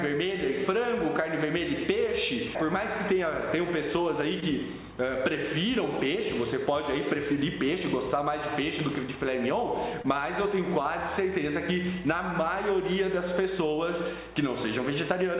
vermelha e frango, carne vermelha e peixe. Por mais que tenha, tenham pessoas aí que uh, eh, prefiram peixe, você pode aí preferir peixe, gostar mais de peixe do que de filé mignon, mas eu tenho quase certeza que na maioria das pessoas que não sejam vegetarianas,